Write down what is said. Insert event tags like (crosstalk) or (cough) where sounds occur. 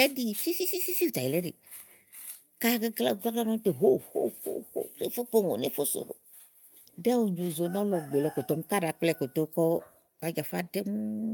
iɖi fífífífífíì, ù tà yìlɛ̀ íɖìì. ka à gagla, ù gagla ɖàa nɔ tè hóó hòó hòó hòóò ni éyi fó pòo ùŋòni éè fó sòo iɖo, ɖɛ́ɛ́ (noise) úni ɖi ìzo nɔ̀lɔ ìgbèwèe ɔmi ká ɖàa kplɔ̀ kòtò kɔ. Ájafá ɖɛ́ŋúú